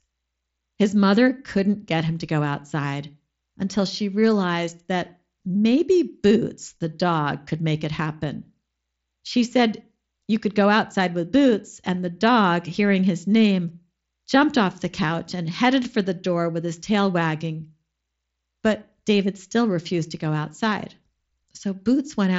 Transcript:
His mother couldn't get him to go outside until she realized that maybe Boots, the dog, could make it happen. She said you could go outside with Boots, and the dog, hearing his name, jumped off the couch and headed for the door with his tail wagging. But David still refused to go outside. So Boots went